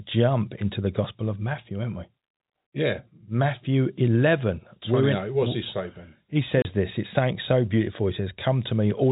jump into the Gospel of Matthew, aren't we? Yeah, Matthew eleven. Twenty-eight. What's he saying? Ben? He says this. It's something so beautiful. He says, "Come to me, all